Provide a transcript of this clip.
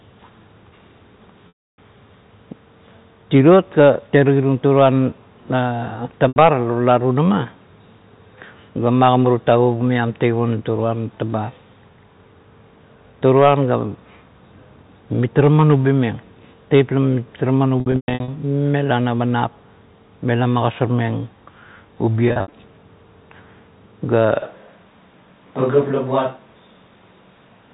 Tivot la terikirung toruan tabar lo tula tunama ga magimarang tavukup mang taip onum toruan tabar toruan la mitara man ubimeng teip la mitara man ubi meng mela na panap mela makosar meng ubiap ga la buat